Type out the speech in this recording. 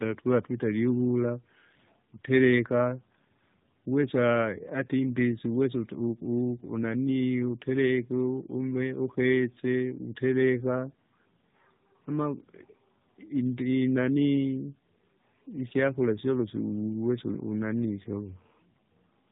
tuva tuitari uwura, utereka, uwese ata indisi uwese ute u- u- unanaii utereke, umme ukese, utereka, ama indi inanii, isyakura syorosu u- uwesa unanii syolo.